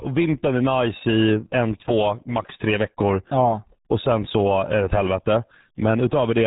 vintern är nice i en, två, max tre veckor. Ja och sen så är det ett helvete. Men utöver